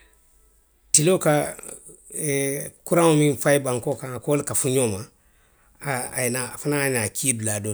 tiloo ka kuraŋo miŋ fayi bankoo kaŋ ate ka wo le kafu ňonma, haa i ye naa, i fanaŋ ye naa a kii dulaa doolu